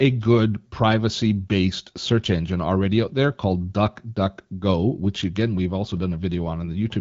a good privacy based search engine already out there called DuckDuckGo, which again, we've also done a video on in the YouTube